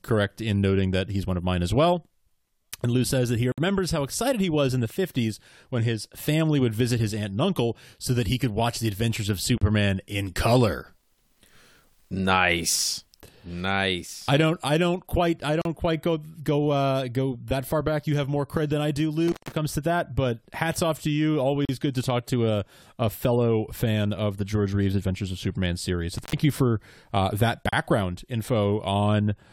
correct in noting that he's one of mine as well. And Lou says that he remembers how excited he was in the 50s when his family would visit his aunt and uncle so that he could watch the adventures of Superman in color. Nice. Nice. I don't I don't quite I don't quite go go uh go that far back. You have more cred than I do, Lou, comes to that, but hats off to you. Always good to talk to a, a fellow fan of the George Reeves Adventures of Superman series. So you for uh, that background info on